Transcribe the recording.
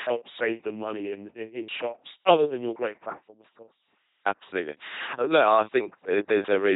help save them money in, in, in, shops, other than your great platform, of course? Absolutely. No, uh, I think uh, there's a really